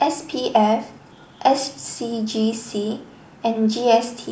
S P F S C G C and G S T